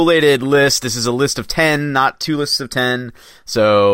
collated list. This is a list of ten, not two lists of ten. So